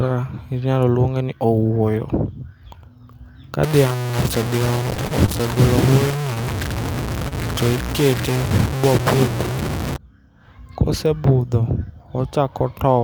inyalo luongeni owuoyo. Ka dhiang' osedieo, osegolo owuoyono toikete bobudhi, kosebudho ochako tou,